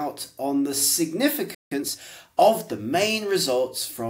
out on the significance of the main results from